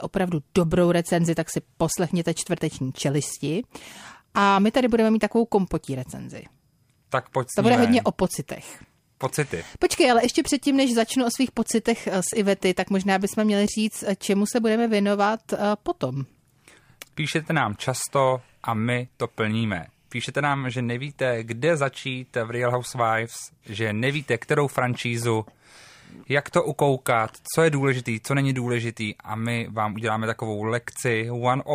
opravdu dobrou recenzi, tak si poslechněte čtvrteční čelisti. A my tady budeme mít takovou kompotí recenzi. Tak pojď To bude hodně o pocitech pocity. Počkej, ale ještě předtím, než začnu o svých pocitech eh, s Ivety, tak možná bychom měli říct, čemu se budeme věnovat potom. Píšete nám často a my to plníme. Píšete nám, že nevíte, kde začít v Real Housewives, že nevíte, kterou francízu jak to ukoukat, co je důležitý, co není důležitý a my vám uděláme takovou lekci